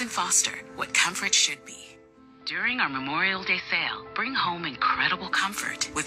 and Foster, what comfort should be. During our Memorial Day sale, bring home incredible comfort with